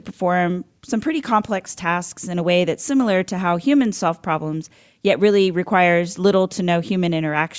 perform some pretty complex tasks in a way that's similar to how humans solve problems, yet really requires little to no human interaction.